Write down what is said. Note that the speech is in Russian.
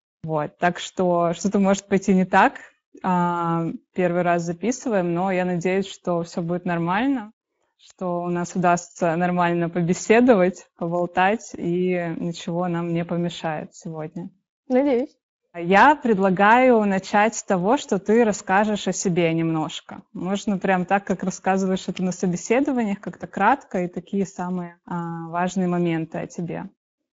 Вот, так что что-то может пойти не так. А, первый раз записываем, но я надеюсь, что все будет нормально что у нас удастся нормально побеседовать, поболтать, и ничего нам не помешает сегодня. Надеюсь. Я предлагаю начать с того, что ты расскажешь о себе немножко. Можно прям так, как рассказываешь это на собеседованиях, как-то кратко и такие самые а, важные моменты о тебе.